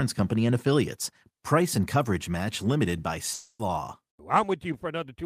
Company and Affiliates. Price and coverage match limited by state law. I'm with you for another two